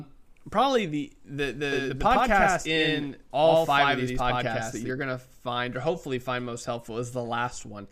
probably the, the the the podcast in all five of these podcasts that you're going to find or hopefully find most helpful is the last one